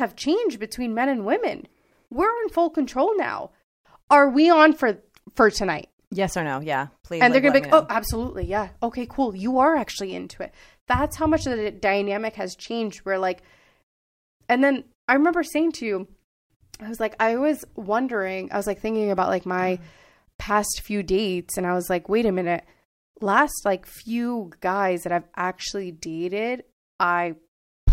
have changed between men and women. We're in full control now. Are we on for for tonight? Yes or no? Yeah, please. And they're gonna be like, oh, absolutely, yeah, okay, cool. You are actually into it. That's how much the dynamic has changed. Where like, and then I remember saying to you, I was like, I was wondering, I was like thinking about like my mm. past few dates, and I was like, wait a minute, last like few guys that I've actually dated I